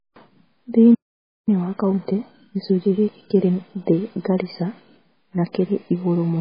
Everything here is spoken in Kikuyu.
Thĩinĩ wa kauntĩ, gĩcunjĩ gĩkĩ kĩrĩ thĩ Garissa na kĩrĩ igũrũ